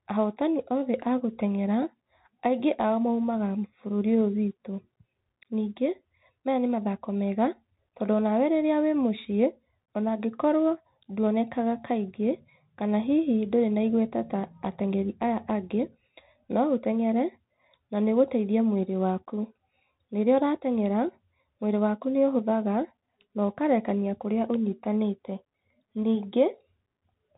ahotani othe agũteng'era aingĩ ao maumaga bũrũri ũyũ witũ. Ningĩ maya nĩ mathako mega tondũ onawe rírĩa wĩ mũciĩ, onangĩkorwo ndũonekaga kaingĩ, na hihi ndũrĩ na igweta ta ateng'eri aya angĩ, no ũteng'ere na nĩ ũgũteitha mwĩrĩ waku. Rĩrĩa ũrateng'era mwĩrĩ waku nĩ ũhũthaga na ũkarekania kũrĩa ũnyitanĩte. Ningĩ,